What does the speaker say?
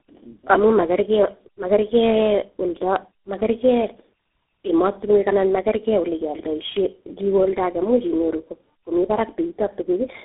amuu makerke ematunek anan makerke olekealdaishe ngiwe oldange much inyoru komii barak beit ab tuguk